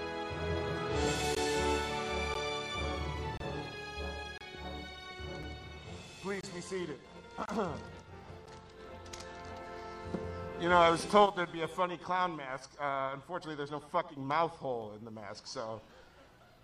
Please be seated. You know, I was told there'd be a funny clown mask. Uh, unfortunately, there's no fucking mouth hole in the mask, so